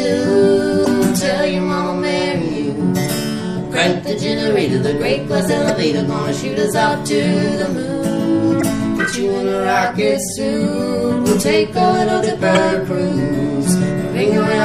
do. Tell your mama marry you. Crank the generator, the great glass elevator, gonna shoot us out to the moon put you in a rocket soon. We'll take a little dipper cruise. The ring around